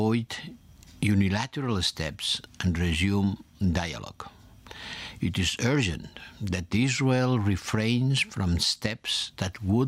avoid unilateral steps and resume dialogue. It is urgent that Israel refrains from steps that would